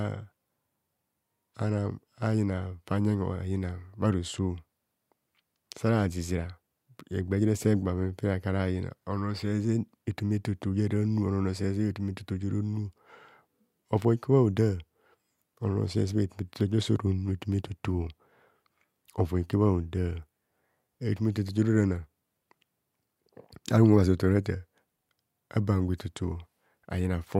a’ayiha fa yen oyina bharoso sara zizira egba jere se gba bhoven fe akara yina onono seze etoma etoto joro nu ovoi kwe bhahoda ono nor sezeb etoma etoto jore onu ovoi kwe bhaoda etoma etoto jere onu ovoi kwe bhaoda etoma etoto jere ora na ayina bho aratar aban gwa etoto ayina